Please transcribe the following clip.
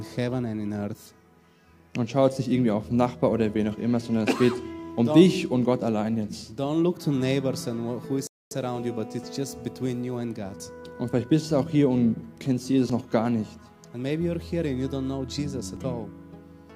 heaven and in earth. Und schaut sich irgendwie auf den Nachbar oder wen auch immer, sondern es geht um don't, dich und Gott allein jetzt. Don't look to neighbors and who is around you, but it's just between you and God. Und vielleicht bist du auch hier und kennst Jesus noch gar nicht. And maybe you're here and you don't know Jesus at all.